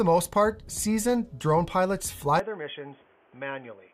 most part, seasoned drone pilots fly their missions manually.